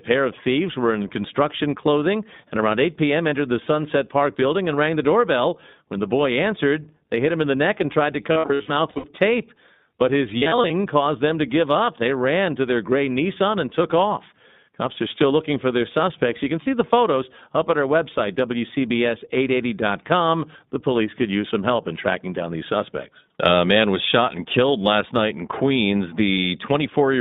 pair of thieves were in construction clothing and around 8 p.m. entered the Sunset Park building and rang the doorbell. When the boy answered, they hit him in the neck and tried to cover his mouth with tape, but his yelling caused them to give up. They ran to their gray Nissan and took off. Cops are still looking for their suspects. You can see the photos up at our website, WCBS880.com. The police could use some help in tracking down these suspects. A man was shot and killed last night in Queens. The 24 year